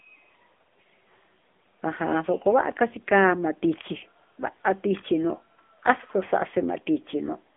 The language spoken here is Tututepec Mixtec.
aján yokova'a kaxikama atichí no'o akuxaxhi matichí no'ó.